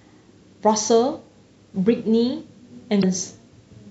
Russell Brittny and Constance